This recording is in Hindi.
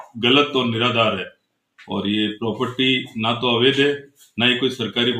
गलत और निराधार है और ये प्रॉपर्टी ना तो अवैध है ना ही कोई सरकारी